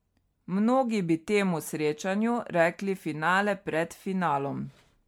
Mnogi bi temu srečanju rekli finale pred finalom.